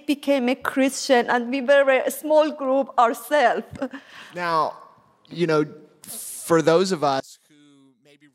became a Christian, and we were a small group ourselves. Now, you know, for those of us who maybe